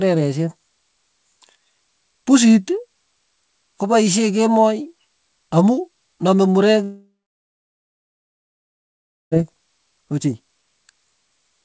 reresiet, pusit kopaishe kemoi amu name murek murek ochei,